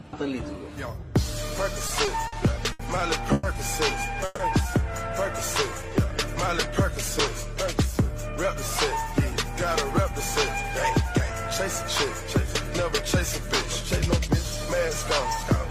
ತಲ್ಲಿದ್ವಿ Percocets, Molly Percocets, Percocets, Molly Percocets, represent, gotta represent, chase a chick, never chase a bitch, mask off,